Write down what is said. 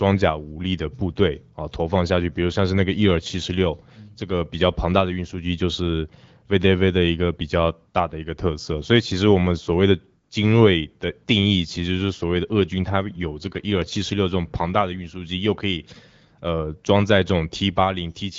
装甲武力的部队啊，投放下去。比如像是那个伊尔七十六这个比较庞大的运输机，就是 v d v 的一个比较大的一个特色。所以其实我们所谓的。精锐的定义，其实是所谓的俄军，它有这个伊尔七十六这种庞大的运输机，又可以呃装载这种 T 八零、T 七